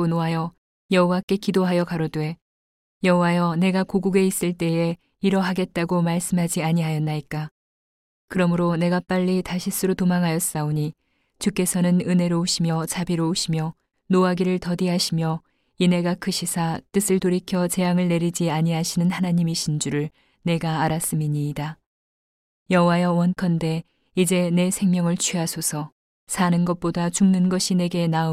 노하여 여호와께 기도하여 가로되 여호와여 내가 고국에 있을 때에 이러하겠다고 말씀하지 아니하였나이까 그러므로 내가 빨리 다시스로 도망하였사오니 주께서는 은혜로우시며 자비로우시며 노하기를 더디하시며 이내가 크시사 그 뜻을 돌이켜 재앙을 내리지 아니하시는 하나님이신 줄을 내가 알았음이니이다. 여호와여 원컨대 이제 내 생명을 취하소서. 사는 것보다 죽는 것이 내게